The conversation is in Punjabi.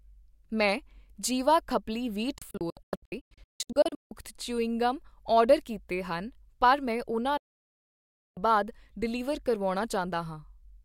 ਮੈਂ ਜੀਵਾ ਖਪਲੀ ਵੀਟ ਫ਼ਲੌਰ ਅਤੇ ਸ਼ੂਗਰ ਮੁਕਤ ਚਿਊਇੰਗ ਗਮ ਆਰਡਰ ਕੀਤੇ ਹਨ ਪਰ ਮੈਂ ਉਹਨਾਂ ਬਾਅਦ ਡਿਲੀਵਰ ਕਰਵਾਉਣਾ ਚਾਹੁੰਦਾ ਹਾਂ